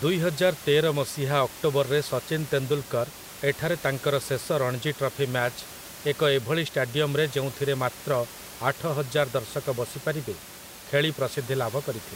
ଦୁଇହଜାର ତେର ମସିହା ଅକ୍ଟୋବରରେ ସଚିନ୍ ତେନ୍ଦୁଲ୍‌କର ଏଠାରେ ତାଙ୍କର ଶେଷ ରଣଜୀ ଟ୍ରଫି ମ୍ୟାଚ୍, ଏକ ଏଭଳି ଷ୍ଟାଡିୟମରେ ଯେଉଁଥିରେ ମାତ୍ର ଆଠହଜାର ଦର୍ଶକ ବସିପାରିବେ, ଖେଳି ପ୍ରସିଦ୍ଧି ଲାଭ କରିଥିଲେ